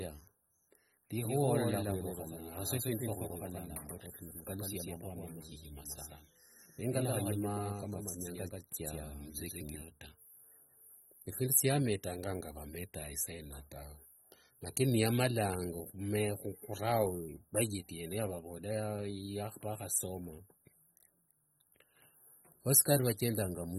likhua olola khwirukhana, visaa phindi phiikalusinthia makhua inyuma nikhukalukha inyuma kama thinyanga thia mzee kenyatta, ephindu shiametanga kavametenga isaino tawe. lakini ngiyamalanga khurao ibudget ngaya vavola vakhasoma, vasikari vachendanga